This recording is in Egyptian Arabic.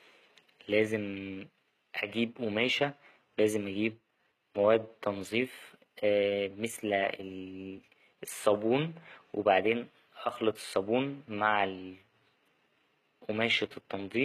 لازم أجيب قماشة ولازم أجيب مواد تنظيف مثل الـ ـ الصابون وبعدين أخلط الصابون مع قماشة التنضيف